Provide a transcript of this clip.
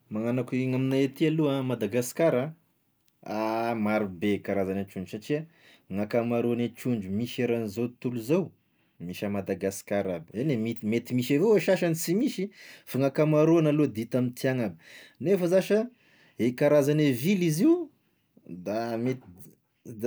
Magnano akoa igny amignay aty aloha Madagasikara a, marobe karazagna trondro satria gn'ankamaroan'ny trondro misy eran'izao tontolo zao, misy à Madagasikara aby, eny mit- mety misy avao sasagny tsy misy fa gn'ankamaroany aloha d'hita amintiagna a nefa zasha e karazagn'ny vily izy io, da met- da